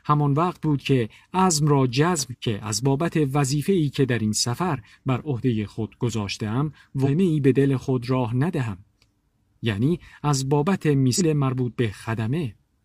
همان وقت بود که عزم را جزم که از بابت وظیفه ای که در این سفر بر عهده خود گذاشتم واهمه ای به دل خود راه ندهم یعنی از بابت میسکنتن مربوط به خدمه